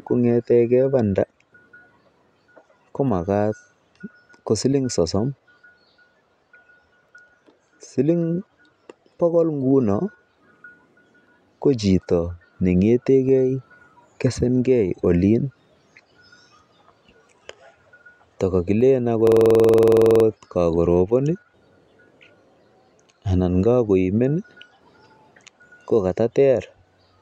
kongeteke bandaa mkomakat ko siling sosom, siling bogol nguno ko chito neng'eten kesengee olin ndakakilen oot kakorobon anan kakoimen ii kokatater